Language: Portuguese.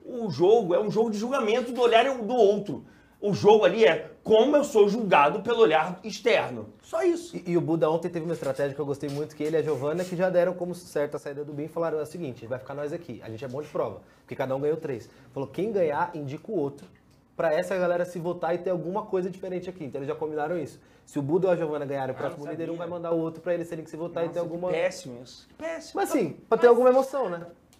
o jogo é um jogo de julgamento do olhar do outro. O jogo ali é como eu sou julgado pelo olhar externo. Só isso. E, e, o Buda ontem teve uma estratégia que eu gostei muito, que ele e a Giovana, que já deram como certa a saída do BIM e falaram é o seguinte, vai ficar nós aqui, a gente é bom de prova, porque cada um ganhou três. Falou, quem ganhar, indica o outro para essa galera se votar e ter alguma coisa diferente aqui. Então eles já combinaram isso. Se o Buda ou a Giovana ganharem o ah, próximo líder, um vai mandar o outro para eles terem que se votar Nossa, e ter alguma. Péssimo isso. Péssimo. Mas sim, para ter alguma emoção, né?